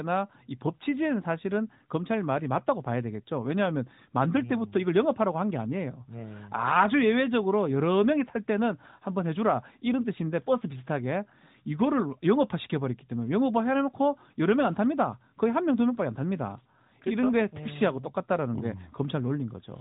업계나 이법치지에는 사실은 검찰 말이 맞다고 봐야 되겠죠. 왜냐하면 만들 음. 때부터 이걸 영업하라고 한 게 아니에요. 네. 아주 예외적으로 여러 명이 탈 때는 한번 해주라 이런 뜻인데 버스 비슷하게 이거를 영업화 시켜버렸기 때문에 영업화 해놓고 여러 명 안 탑니다. 거의 한 명 두 명밖에 안 탑니다. 그렇죠? 이런 게 네. 택시하고 똑같다라는 게 음. 검찰 논리인 거죠.